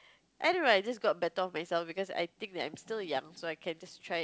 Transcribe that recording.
I don't know I just got better of myself because I think that I'm still young so I can just try